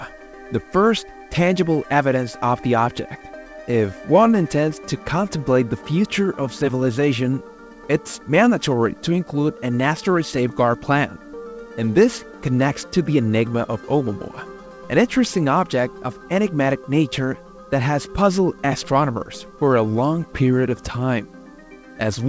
the first tangible evidence of the object. If one intends to contemplate the future of civilization, it's mandatory to include an asteroid safeguard plan, and this connects to the enigma of Oumuamua an interesting object of enigmatic nature that has puzzled astronomers for a long period of time. As